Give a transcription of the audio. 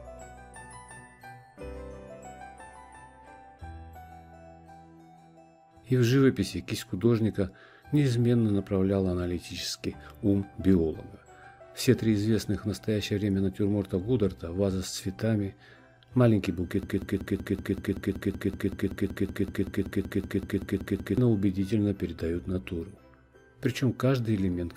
И в живописи кисть художника неизменно направляла аналитический ум биолога. Все три известных в настоящее время натюрморта Гударта – ваза с цветами, маленький букет убедительно передают натуру. Причем каждый элемент